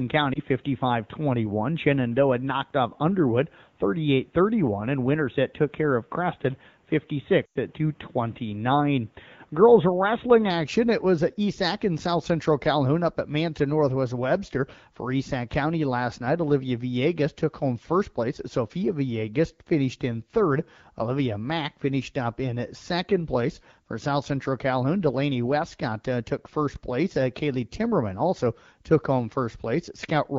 County 55-21, Shenandoah knocked off Underwood 38-31 and Winterset took care of Creston 56 to 29 girls wrestling action. It was at ESAC in South Central Calhoun up at Manson Northwest Webster for ESAC County last night. Olivia Villegas took home first place. Sophia Villegas finished in third. Olivia Mack finished up in second place. For South Central Calhoun, Delaney Westcott uh, took first place. Uh, Kaylee Timmerman also took home first place. Scout